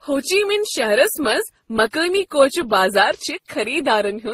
ہو چی مِن شہرس منز مقٲمی کوچہ بازار چھ خریدارن